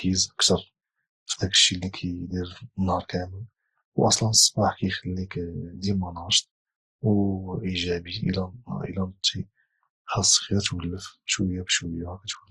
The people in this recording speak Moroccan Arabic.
كتر فداكشي اللي كيدير النهار كامل واصلا الصباح كيخليك ديما ناشط او ايجابي الى نضتي خاصك غير تولف شوية بشوية